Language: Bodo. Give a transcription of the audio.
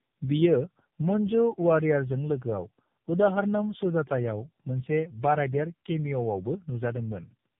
बियो मंजू वारियरजों लोगोआव "उदाहरनम सुजाता" आव मोनसे बारायदेर केमिअआवबो नुजादोंमोन।